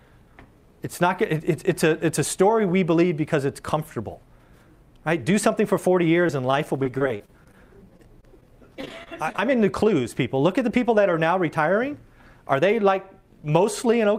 It's not. It, it, it's a it's a story we believe because it's comfortable. Right? Do something for 40 years and life will be great. I, I'm into clues, people. Look at the people that are now retiring. Are they like mostly in